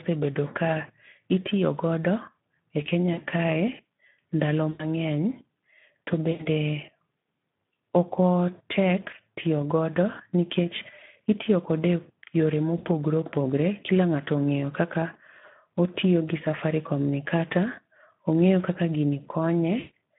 osebedo ka itiyo godo e Kenya kae ndalo mang'eny, to bende ok otek tiyo godo nikech itiyo kode yore mopogore opogore, kila ng'ato ong'eyo kaka otiyo gi Safaricomni. Kata, ong'eyo kaka gini konye